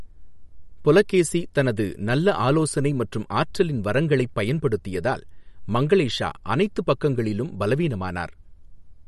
புலகேசி தனது நல்ல ஆலோசனை மற்றும் ஆற்றலின் வரங்களைப் பயன்படுத்தியதால் மங்களேஷா அனைத்து பக்கங்களிலும் பலவீனமானார்.